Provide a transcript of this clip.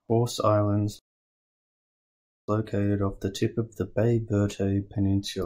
Horse Islands located off the tip of the Baie Verte Peninsula,